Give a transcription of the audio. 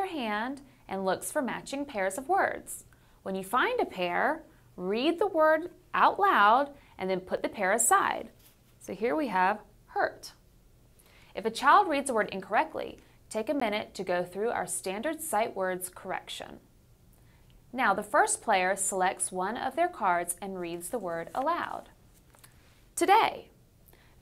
hand and looks for matching pairs of words. When you find a pair, read the word out loud and then put the pair aside. So here we have hurt. If a child reads a word incorrectly, take a minute to go through our standard sight words correction. Now the first player selects one of their cards and reads the word aloud. Today.